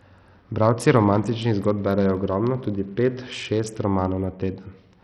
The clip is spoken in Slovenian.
Bralci romantičnih zgodb berejo ogromno, tudi po pet, šest romanov na teden.